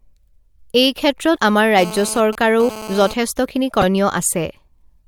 এইক্ষেত্ৰত আমাৰ ৰাজ্য চৰকাৰও যথেষ্ঠখিনি কৰণীয় আছে